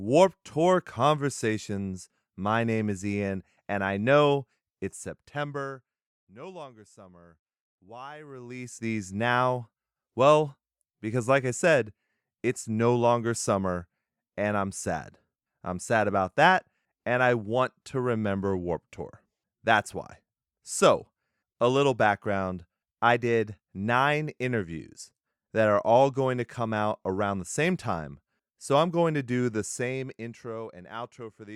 Warped Tour Conversations. My name is Ian, and I know it's September, no longer summer. Why release these now? Well, because, like I said, it's no longer summer, and I'm sad. I'm sad about that, and I want to remember Warped Tour. That's why. So, a little background I did nine interviews that are all going to come out around the same time. So I'm going to do the same intro and outro for